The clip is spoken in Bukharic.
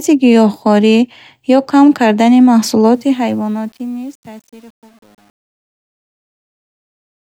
гиёҳхорӣ ё кам кардани маҳсулоти ҳайвонотӣ низ таъсири хуб дорад. Кам кардани партов